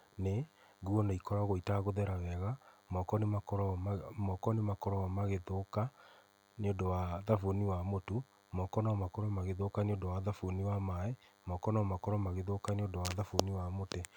nĩ, nguo nĩ ikoragwo itagũthera wega, moko nĩmakoro, moko nĩmakoro magĩthũka nĩũndũ wa thabuni wa mũtu, moko nomakorwo magĩthũka nĩũndũ wa thabuni wa maaĩ, moko nomakorwo magĩthũka nĩũndũ wa thabuni wa mũtĩ.